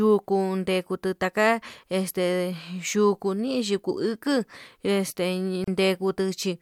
yuku ndekutu taka este yukuni yuku uku este ndeku nduchi